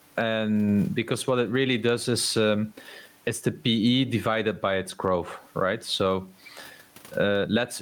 and because what it really does is um, it's the PE divided by its growth, right? So uh, let's